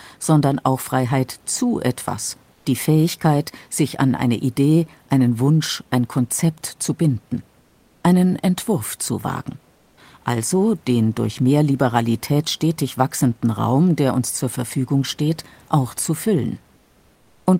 sondern auch Freiheit zu etwas, die Fähigkeit, sich an eine Idee, einen Wunsch, ein Konzept zu binden, einen Entwurf zu wagen also den durch mehr Liberalität stetig wachsenden Raum, der uns zur Verfügung steht, auch zu füllen. Und